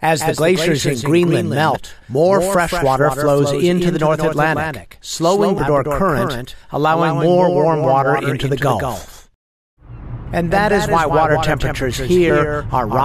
As the glaciers in Greenland melt, more fresh water flows into the North Atlantic, slowing Labrador Current, allowing more warm water into the Gulf and that is why water temperatures here are